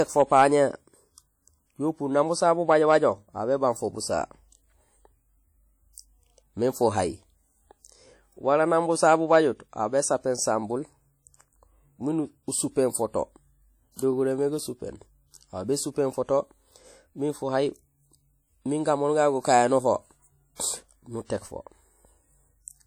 fo pañéér, nang busaha bubajo bajo, aw bébang fo busaha min fuhay, wala nang busaha bubajut, bésapin sambun min usupin fo to. Do gurégémé gasupéén, aw bésupin fo to min fuhay min gamoon gagu gukahéén nufo, nutéék fo.